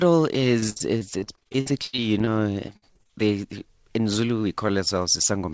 is is it's basically you know they in Zulu we call ourselves the Sangoma